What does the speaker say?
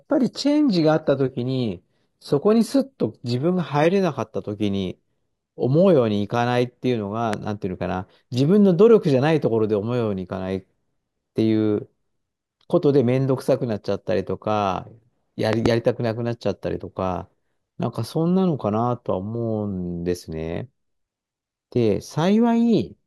ぱりチェンジがあった時に、そこにスッと自分が入れなかった時に、思うようにいかないっていうのが、なんていうのかな、自分の努力じゃないところで思うようにいかないっていうことで面倒くさくなっちゃったりとか、やり、やりたくなくなっちゃったりとか、なんかそんなのかなとは思うんですね。で、幸い、